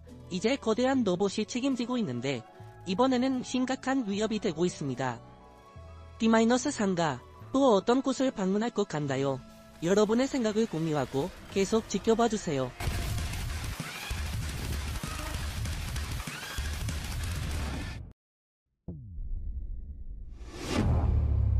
이제 거대한 로봇이 책임지고 있는데 이번에는 심각한 위협이 되고 있습니다. D-3가 또 어떤 곳을 방문할 것 같나요? 여러분의 생각을 공유하고 계속 지켜봐주세요.